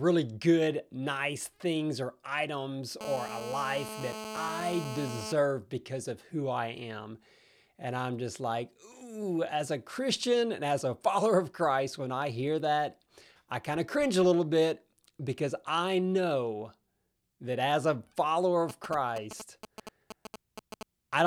really good, nice things or items or a life that I deserve because of who I am. And I'm just like, ooh, as a Christian and as a follower of Christ, when I hear that, I kind of cringe a little bit because I know that as a follower of Christ, I